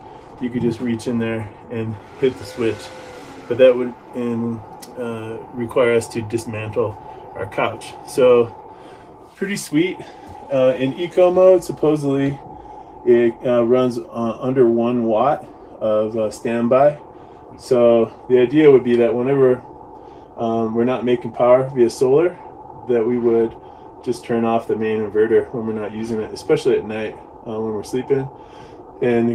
you could just reach in there and hit the switch. But that would in, uh, require us to dismantle our couch. So pretty sweet. Uh, in eco mode, supposedly it uh, runs uh, under one watt of uh, standby. So the idea would be that whenever um, we're not making power via solar, that we would just turn off the main inverter when we're not using it, especially at night uh, when we're sleeping and you